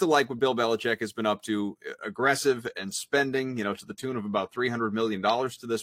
to like what Bill Belichick has been up to uh, aggressive and spending, you know, to the tune of about $300 million to this